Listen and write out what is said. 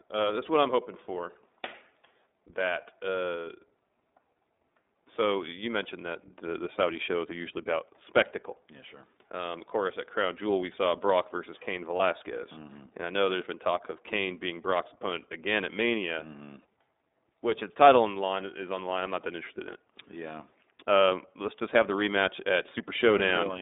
uh, that's what I'm hoping for. That. Uh, so you mentioned that the, the Saudi shows are usually about spectacle. Yeah, sure. Um, of course, at Crown Jewel, we saw Brock versus Cain Velasquez. Mm-hmm. And I know there's been talk of Cain being Brock's opponent again at Mania, mm-hmm. which the title on the line is on the line. I'm not that interested in it. Yeah. Uh, let's just have the rematch at Super Showdown. We really